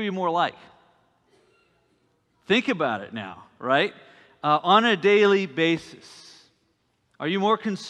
are you more like? Think about it now, right? Uh, on a daily basis. Are you more